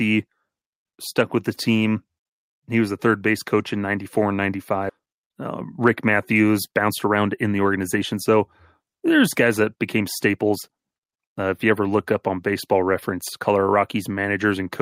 stuck with the team. He was the third base coach in '94 and '95. uh, Rick Matthews bounced around in the organization. So there's guys that became staples. Uh, if you ever look up on Baseball Reference, color Rockies managers and